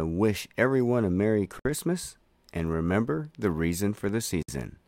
to wish everyone a Merry Christmas and remember the reason for the season.